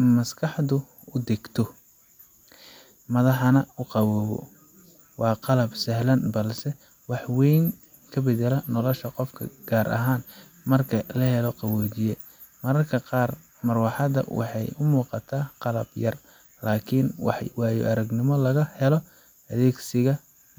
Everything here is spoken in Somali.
maskaxdu u degto, madaxaana u qabow. Waa qalab sahlan balse wax weyn ka beddela nolosha qofka, gaar ahaan marka aan helin qaboojiye. Mararka qaar, marawaxadda waxay u muuqataa qalab yar, laakiin waayo aragnimada laga helo